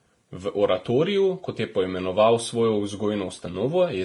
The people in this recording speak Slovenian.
V oratoriju, kot je poimenoval svojo vzgojno ustanovo, je